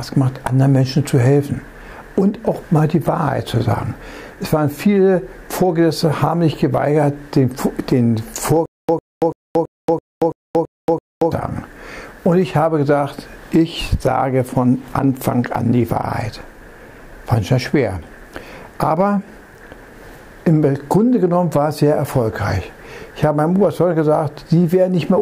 gemacht, anderen Menschen zu helfen und auch mal die Wahrheit zu sagen. Es waren viele Vorgesetzte, haben sich geweigert, den, den Vorgesetzten, sagen. Und ich habe gesagt, ich sage von Anfang an die Wahrheit. Fand ich das schwer. Aber im Grunde genommen war es sehr erfolgreich. Ich habe meinem Oberst heute gesagt, Sie werden nicht mehr